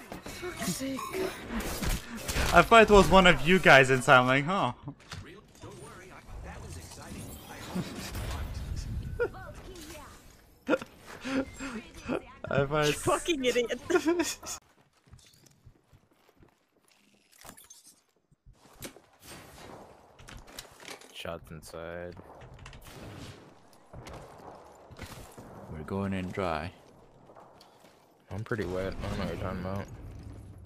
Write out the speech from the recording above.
music. I thought it was one of you guys inside. I'm like, huh? I was... Fucking idiot. Shots inside. We're going in dry. I'm pretty wet. I don't know what you're talking about.